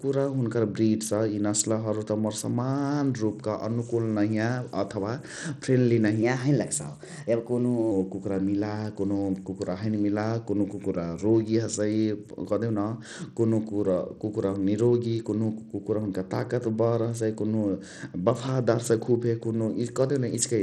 कुकुरा हुनुका ब्रीड्स इ नस्लहरु त मोर समान रुप क अनुकुल नहिया अथवा फ्रेन्डल्री नहिया हैने लग्सउ । यब कुनुहु कुकुरा मिलाह्, कुनुहु कुकुरा हैनेमिलाह्, कुनुहु कुकुरा रोगी हसइ कह्देउन कुनुहु कुकुरा निरोगि, कुनुहु कुकुरा हुनुका ताकतओर हसइ, कुनुहु बफादार हसइ खुभे कुनुहु इ कह्देउन इचिका